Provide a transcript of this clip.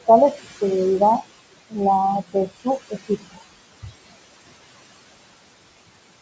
Notable superioridad la de su equipo.